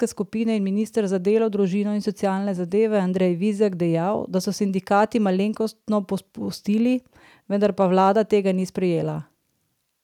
skupine in minister za delo, družino in socialne zadeve Andrej Vizjak dejal, da so sindikati malenkostno popustili, vendar pa vlada tega ni sprejela.